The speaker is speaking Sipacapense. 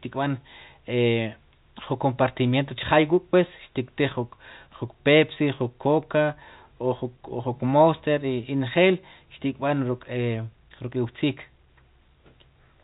xtkb'an jun kompartimiento wuuk chjaay pwes xtiktij jun kpepsi jun koka o jun mostear i njel xtikb'an ruk' wtziik.